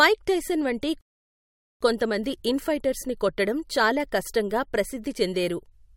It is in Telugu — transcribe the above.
మైక్ టైసన్ వంటి కొంతమంది ఇన్ ఫైటర్స్ ని కొట్టడం చాలా కష్టంగా ప్రసిద్ధి చెందేరు.